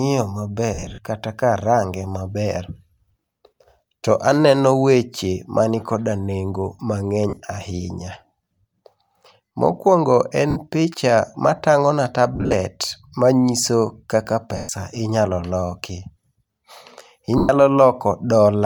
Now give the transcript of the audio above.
ang'iyo maber kata ka arange maber, to aneno weche man koda nengo mang'eny ahinya. Mokuongo en picha matang'ona tablet manyiso kaka pesa inyalo loki. Inyalo loko dola,